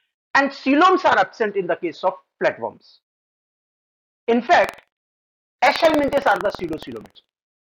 And coeloms are absent in the case of flatworms. In fact, Aschelminthes are the pseudocoelomates.